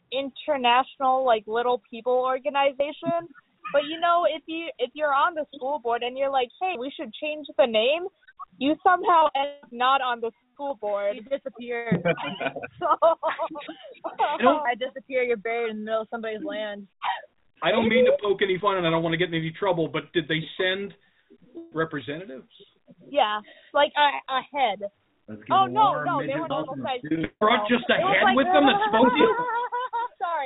international like little people organization. but you know, if you if you're on the school board and you're like, "Hey, we should change the name," you somehow end up not on the school board. You disappear. so, I disappear, you're buried in the middle of somebody's land. I don't mean to poke any fun, and I don't want to get in any trouble. But did they send like representatives? Yeah, like a, a head. Oh no, no, they were normal size. people. They brought just a head like- with them that spoke to you. Sorry,